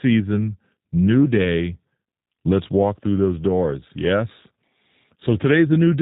season, new day. Let's walk through those doors. Yes? So today's a new